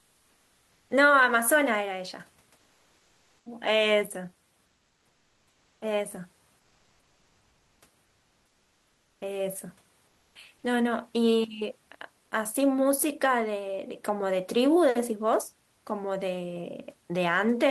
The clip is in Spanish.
No, Amazona era ella. Eso, eso, eso. No, no. Y así música de, de- como de tribu, decís vos, como de, de antes.